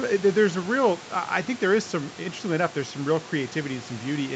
there's a real, I think there is some interestingly enough, there's some real creativity and some beauty